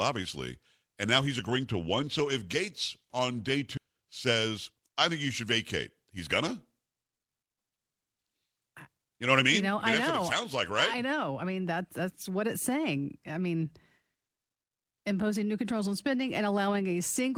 obviously. And now he's agreeing to one. So if Gaetz on day two says, "I think you should vacate," he's gonna. You know what I mean? You know, I, mean, I know. sounds like, right? I know. I mean, that's that's what it's saying. I mean, imposing new controls on spending and allowing a single